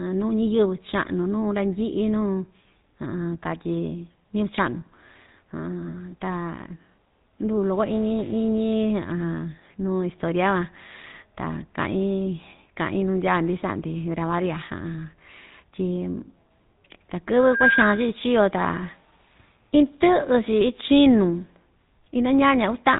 nuu ñiyɨvɨ cha'nu nuu randyi'i nuu katyi ñɨvɨ cha'nu ta nduu loko iñi iñi nuu historia van ta ka'i ka'i nuu ndyaa‑ndi sa'a‑ndi grabar iya tyi takɨ́vɨ kua'a xaan‑chi ichiyo ta indɨ'ɨ‑chi ichinu inañaña uta'an‑chi